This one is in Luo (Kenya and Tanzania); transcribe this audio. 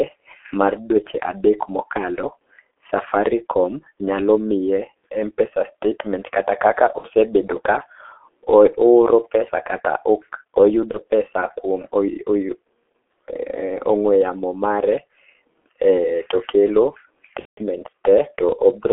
mar dweche adek mokalo safarikom nyalo miye mpesa statement kata kaka osebedo ka ooro pesa kata oyudo pesa kuom oyu oyu ong'we yamo mare to kelo statements te to obro